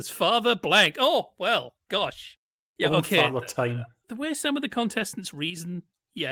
as Father Blank. Oh, well, gosh. Yeah, Old okay. Father time. The way some of the contestants reason,